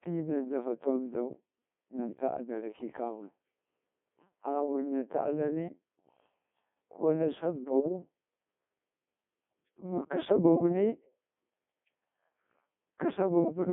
təɗyə be nda va too ndau, ŋan ta a darakiik kawun awun na tala ni, ko na sak bawu, ən kə sa bawu ni, kə sa bawu pəaku